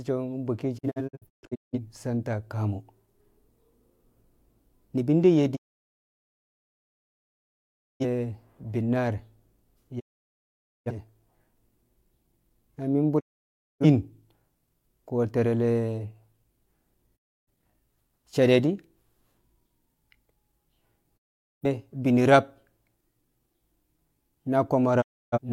so̱ Vocational Training Centre Kamo ni̱bi̱ deyye bi̱nnaar, she̱, na mi̱ bṵl di̱n ko̱ te̱re̱l she̱de̱ di bi̱na rab na koomo na